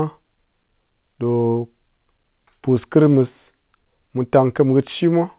ɗo pus krismis, mu tam kɨm nghɨt shi mwa,